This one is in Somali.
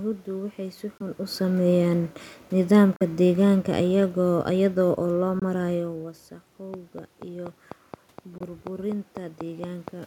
waxay si xun u saameeyaan nidaamka deegaanka iyada oo loo marayo wasakhowga iyo burburinta deegaanka.